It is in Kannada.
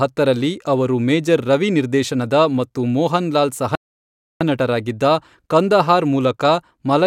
ಹತ್ತರಲ್ಲಿ, ಅವರು ಮೇಜರ್ ರವಿ ನಿರ್ದೇಶನದ ಮತ್ತು ಮೋಹನ್ ಲಾಲ್ ಸಹನಟರಾಗಿದ್ದ, ಕಂದಹಾರ್ ಮೂಲಕ